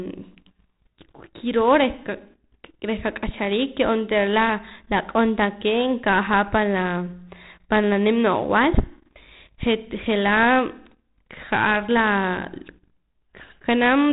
kiroo reh qa qak'achariik ke onteera la ak'on taqee' nkaja pan la pan la nim no'oojb'al jet je'laa' ja'ar laa kanam